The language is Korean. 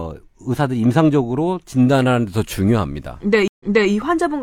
의사들 임상적으로 진단하는 데 더 중요합니다. 네, 이 환자분